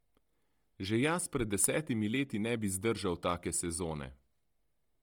Že jaz pred desetimi leti ne bi zdržal take sezone!